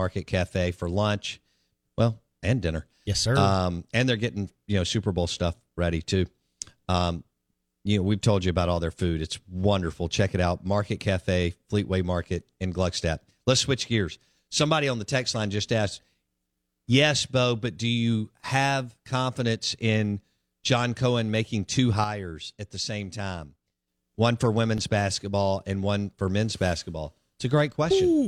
Market Cafe for lunch, well, and dinner. Yes, sir. Um, and they're getting you know Super Bowl stuff ready too. Um, you know, we've told you about all their food. It's wonderful. Check it out. Market Cafe, Fleetway Market in Gluckstadt. Let's switch gears. Somebody on the text line just asked, yes, Bo, but do you have confidence in John Cohen making two hires at the same time? One for women's basketball and one for men's basketball. It's a great question.